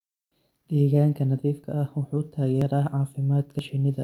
Deegaanka nadiifka ah wuxuu taageeraa caafimaadka shinnida.